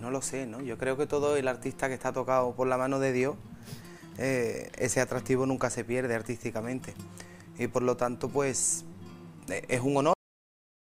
no lo sé, ¿no? Yo creo que todo el artista que está tocado por la mano de Dios, eh, ese atractivo nunca se pierde artísticamente. Y por lo tanto, pues eh, es un honor